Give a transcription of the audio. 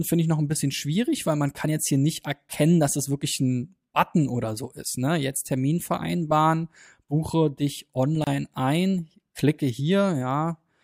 finde ich noch ein bisschen schwierig, weil man kann jetzt hier nicht erkennen, dass es wirklich ein Button oder so ist. Ne? Jetzt Termin vereinbaren, buche dich online ein, klicke hier, ja.